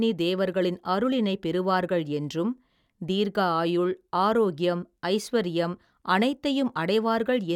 தேவர்களின் அருளினை பெறுவார்கள் என்றும், தீர்க்க ஆயுள், ஆரோக்கியம், ஐஸ்வரியம், அனைத்தையும் அடைவார்கள்